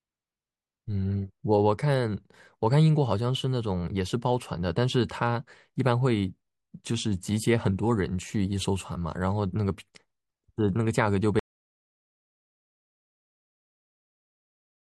嗯，我我看我看英国好像是那种也是包船的，但是它一般会就是集结很多人去一艘船嘛，然后那个是那个价格就被